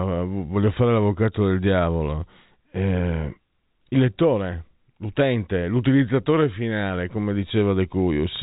voglio fare l'avvocato del diavolo. Eh, il lettore, l'utente, l'utilizzatore finale, come diceva De Cuyus.